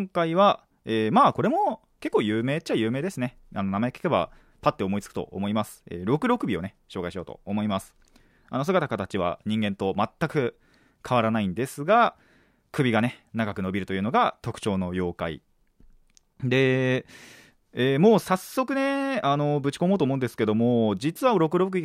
回は、えー、まあこれも結構有名っちゃ有名ですねあの名前聞けばパッて思いつくと思います、えー、66尾をね紹介しようと思いますあの姿形は人間と全く変わらないんですが首がね長く伸びるというのが特徴の妖怪で、えー、もう早速ねあのぶち込もうと思うんですけども実は66